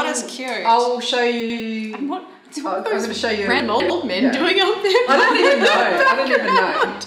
as cute. I'll show you. What? I'm oh, going to show you random old men yeah. doing up there. I don't even know. I don't even know.